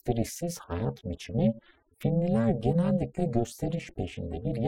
gösterişsiz hayat biçimi Finliler genellikle gösteriş peşinde bir